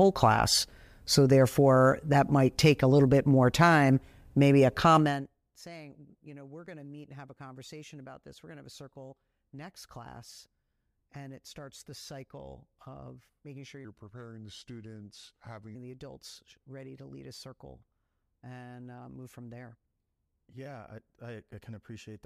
whole class. So therefore, that might take a little bit more time. Maybe a comment saying, you know, we're going to meet and have a conversation about this. We're going to have a circle next class. And it starts the cycle of making sure you're preparing the students, having the adults ready to lead a circle and uh, move from there. Yeah, I, I, I can appreciate